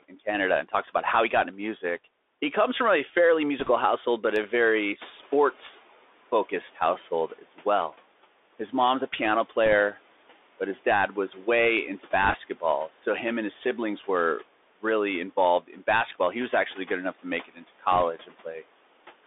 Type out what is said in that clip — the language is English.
in Canada and talks about how he got into music. He comes from a fairly musical household, but a very sports focused household as well. His mom's a piano player, but his dad was way into basketball. So him and his siblings were really involved in basketball. He was actually good enough to make it into college and play